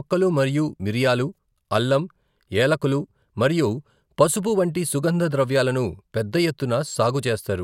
మొక్కలు మరియు మిరియాలు, అల్లం, ఏలకులు మరియు పసుపు వంటి సుగంధ ద్రవ్యాలను పెద్ద ఎత్తున సాగు చేస్తారు.